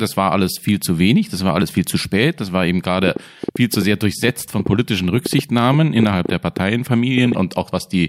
das war alles viel zu wenig, das war alles viel zu spät, das war eben gerade viel zu sehr durchsetzt von politischen Rücksichtnahmen innerhalb der Parteienfamilien und auch was die